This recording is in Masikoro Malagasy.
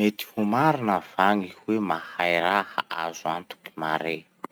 Mety ho marina va gny hoe maray azo antoky mare?